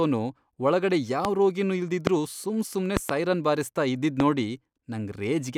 ಒಳಗಡೆ ಯಾವ್ ರೋಗಿನೂ ಇಲ್ದಿದ್ರೂ ಸುಮ್ಸುಮ್ನೇ ಸೈರನ್ ಬಾರಿಸ್ತಾ ಇದ್ದಿದ್ನೋಡಿ ನಂಗ್ ರೇಜ್ಗೆ